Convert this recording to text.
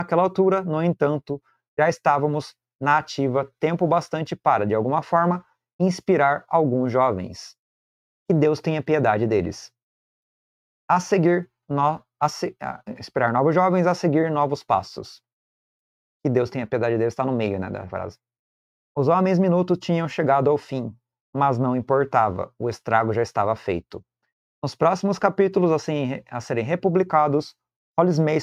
àquela altura, no entanto, já estávamos na ativa tempo bastante para, de alguma forma, inspirar alguns jovens. Que Deus tenha piedade deles a seguir no, a se, a esperar novos jovens, a seguir novos passos. Que Deus tenha piedade deles, está no meio né, da frase. Os homens minutos tinham chegado ao fim, mas não importava, o estrago já estava feito. Nos próximos capítulos a serem, a serem republicados, Hollis Mason